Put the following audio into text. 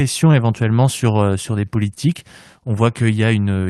pression éventuellement sur, euh, sur des politiques. On voit qu'il y, a une,